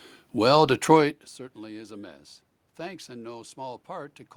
Well, Detroit certainly is a mess, thanks in no small part to